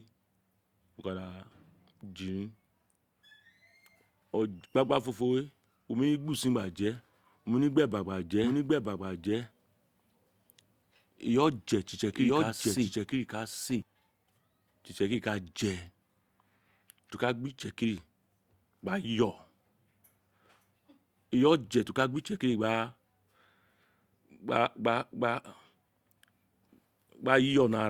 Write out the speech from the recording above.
wo ka da jirin igagbafofo we wo nemi gbi usin gba je wo nemi gbi eba gba je eyi oje ti itse kiri ka se ti itsekiri gba yo eyi oje bi o ka gbi itsekiri gba gba gba gba yo ni